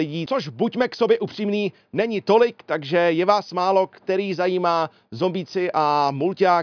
lidí, což buďme k sobě upřímní, ne není tolik, takže je vás málo, který zajímá zombíci a mulťák,